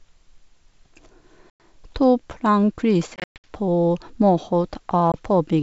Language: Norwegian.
Toplankrysset på Morholt er påbegynt.